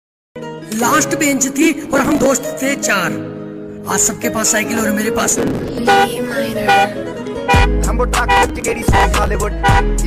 last bench थी और हम दोस्त थे चार आज सबके पास साइकिल और मेरे पास हम बॉलीवुड